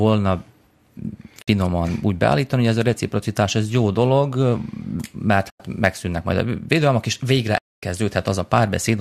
volna finoman úgy beállítani, hogy ez a reciprocitás, ez jó dolog, mert hát megszűnnek majd a védelmek, és végre elkezdődhet az a párbeszéd,